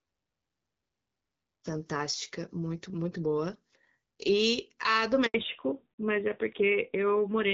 fantástica, muito, muito boa. E a do México, mas é porque eu morei